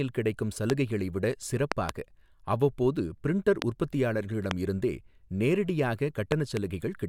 கிடைக்கும் சலுகைகளை விடச் சிறப்பாக, அவ்வப்போது பிரிண்டர் உற்பத்தியாளரிடம் இருந்தே நேரடியாகக் கட்டணச் சலுகைகள்